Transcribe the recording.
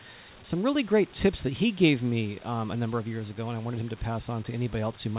some really great tips that he gave me um, a number of years ago, and I wanted him to pass on to anybody else who might